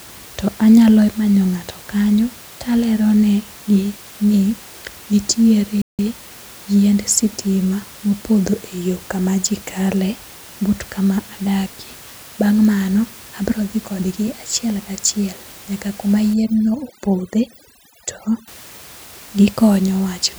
to anyalo manyo nga'to kanyo to aleronegi ni nitiere yiend sitima mopotho e yo kama ji kale but kama adakie. Bang' mano abrothi kodgi achiel kachiel nyaka yien no opodhe to gikonyo wach